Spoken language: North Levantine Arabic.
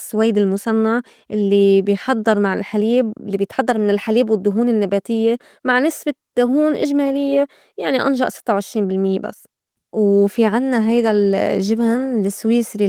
السويدي المُصنّع الّي بيحضر مع الحليب الّي بيتحضّر من الحليب والدّهون النباتيّة مع نسبة دهون إجماليّة يعني أنجأ ستّة وعشرين بالميّة بس. وفي عنّا هيدا ال جبن السويسري